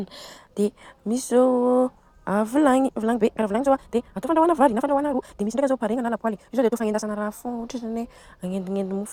Misy zô vilagny, vilagny be kara vilagny zô ade atô fandrahôana vary na fandrahôana ro. Dia misy ndreka zô paregna na lapoaly, io zô dia atô fagnendasana raha fogna. Ohatra zany hoe angendignendy mofo